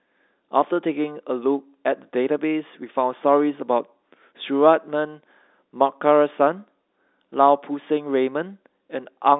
after taking a look at the database we found stories about Suratman Markasan Lau Poo Seng Raymond and